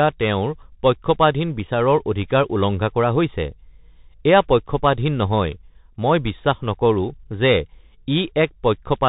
তেওঁৰ পক্ষপাতহীন বিচাৰৰ অধিকাৰ উলংঘা কৰা হৈছে: "এয়া পক্ষপাতহীন নহয়। মই বিশ্বাস নকৰো যে ই এক পক্ষপাতহীন